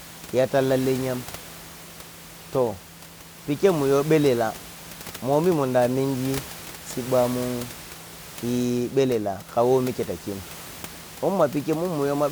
ya talla lengyan toh pike muyo ɓelela ka who mike ta khin umma pikke mun muyo la